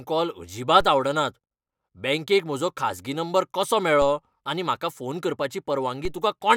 Call अजिबात आवडनात. बँकेक म्हजो खासगी नंबर कसो मेळ्ळो आनी म्हाका फोन करपाची परवानगी तुका कोणें